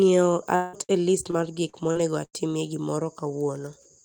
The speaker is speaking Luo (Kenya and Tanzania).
ng'iewo alot e list mar gik monego atimie gimoro kawuono